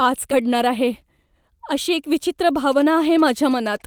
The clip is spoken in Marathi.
आज घडणार आहे अशी एक विचित्र भावना आहे माझ्या मनात.